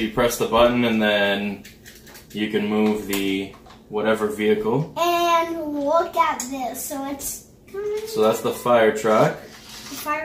you press the button and then you can move the whatever vehicle. And look at this. So it's... So that's the fire truck. The fire